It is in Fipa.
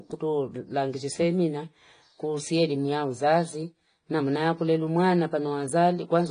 kuto langiti semina. Kursi uheri ya uzazi. Na mnaya kulelu mwana na panu wazali. Kwanza